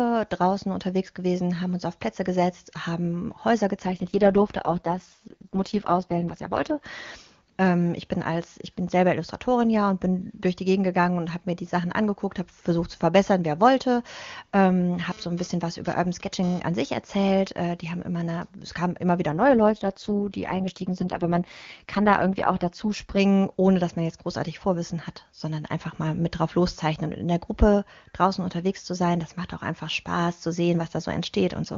draußen unterwegs gewesen, haben uns auf Plätze gesetzt, haben Häuser gezeichnet. Jeder durfte auch das Motiv auswählen, was er wollte. Ähm, ich bin als, ich bin selber Illustratorin ja und bin durch die Gegend gegangen und habe mir die Sachen angeguckt, habe versucht zu verbessern, wer wollte, ähm, habe so ein bisschen was über Urban Sketching an sich erzählt. Äh, die haben immer eine, es kamen immer wieder neue Leute dazu, die eingestiegen sind, aber man kann da irgendwie auch dazu springen, ohne dass man jetzt großartig Vorwissen hat, sondern einfach mal mit drauf loszeichnen und in der Gruppe draußen unterwegs zu sein, das macht auch einfach Spaß zu sehen, was da so entsteht und so.